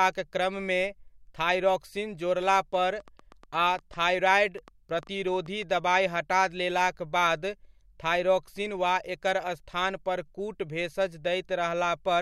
क्रममे थाइरोक्सिन जोड़ला पर आ थाइरॉयड प्रतिरोधी दबाइ हटा लेलाक बाद थाइरोक्सिन वा एकर स्थान पर कूट भेषज दैत रहला पर